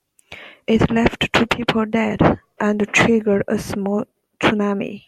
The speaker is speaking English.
It left two people dead and triggered a small tsunami.